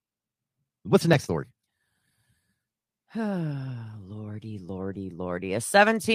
What's the next story? lordy, lordy, lordy. A 17